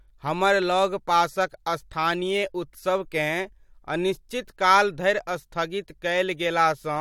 हमर लगपासक स्थानीय उत्सवकेँ अनिश्चितकाल धरि स्थगित कयल गेलासँ